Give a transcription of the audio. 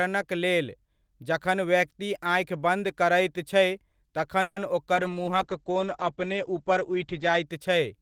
लेल, जखन व्यक्ति आँखि बन्द करैत छै तखन ओकर मुँहक कोन अपने ऊपर उठि जाइत छै।